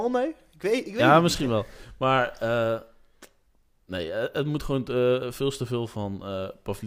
die Ik weet, ik weet ja, misschien wel. Maar nee, het moet gewoon veel te veel van